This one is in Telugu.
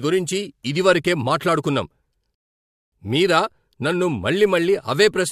గురించి ఇదివరకే మాట్లాడుకున్నాం, మీరా! నన్ను మళ్లీ మళ్లీ అవే